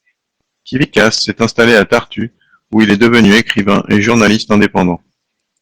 Kivikas s'est installé à Tartu, où il est devenu écrivain et journaliste indépendant.